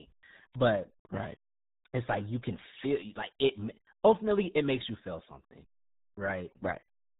But right, it's like you can feel like it. Ultimately, it makes you feel something, right? Right.